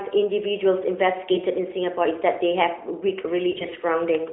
individuals investigated in Singapore is that they have weak religious grounding